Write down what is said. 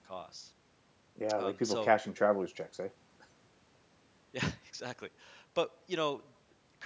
costs. Yeah, like um, people so, cashing travelers checks, eh? Yeah, exactly. But you know,